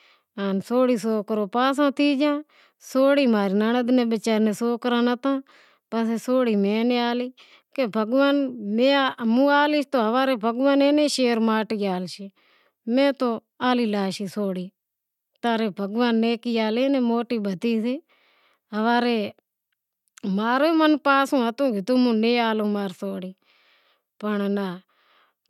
سیں سوڑی ماں نی ننڑند وچاری ناں سوکرا نتھاں کہ بھگواں موں ہالیس تو بھگوان ہوارے انے شہر میں اٹکیا ہالشے تو بھگوان نیکیاں ڈے ہوارے ماں نو من پاسو ہتو پنڑ ناں